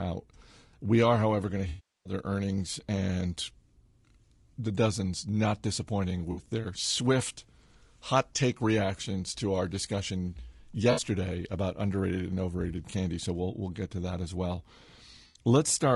out. We are, however, going to other earnings and the dozens not disappointing with their swift hot take reactions to our discussion yesterday about underrated and overrated candy. So we'll we'll get to that as well. Let's start